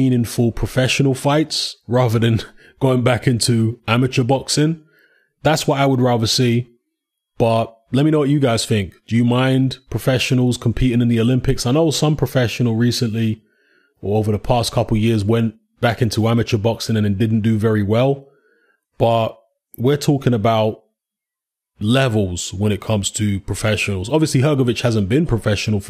meaningful professional fights rather than going back into amateur boxing. That's what I would rather see. But let me know what you guys think. Do you mind professionals competing in the Olympics? I know some professional recently or over the past couple years went back into amateur boxing and didn't do very well. But we're talking about levels when it comes to professionals. Obviously, Hrgovic hasn't been professional for